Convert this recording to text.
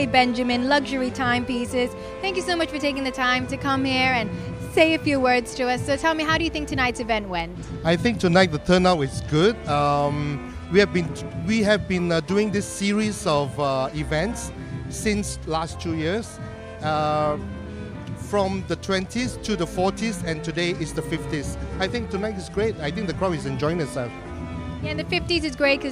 Benjamin Luxury Timepieces. Thank you so much for taking the time to come here and say a few words to us. So tell me, how do you think tonight's event went? I think tonight the turnout is good. Um, we have been we have been uh, doing this series of uh, events since last two years. Uh, from the 20s to the 40s and today is the 50s. I think tonight is great. I think the crowd is enjoying itself. Yeah, and the 50s is great because